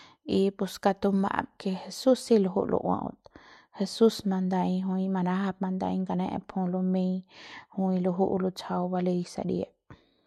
y pus kaung tuma'am ke jesús si luju'u lu'ua'aut jesús mandaiñ jui manajap mandai ngane'ep jui lumeiñ jui luju'u lutsjau balei saria.